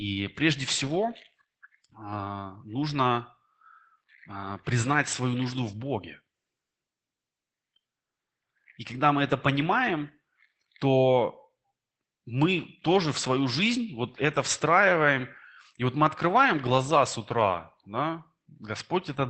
И прежде всего а, нужно а, признать свою нужду в Боге. И когда мы это понимаем, то мы тоже в свою жизнь вот это встраиваем. И вот мы открываем глаза с утра, да? Господь это